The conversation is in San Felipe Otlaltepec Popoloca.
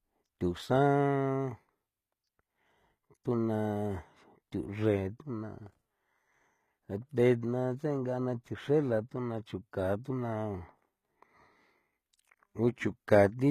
thusan tunaa thuxre tuna na te na tsenga na thixre la tuna chuka tuna uchuka thi